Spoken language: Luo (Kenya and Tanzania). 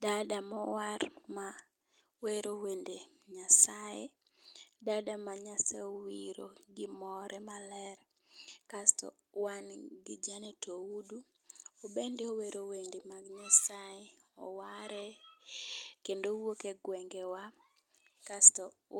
dada mowar ma wero wende nyasaye, dada ma nyasaye owiro gi more maler. Kasto wan gi janet Oudu, o bende owero wende mag nyasaye, oware kendo owuok e gwenge wa, kasto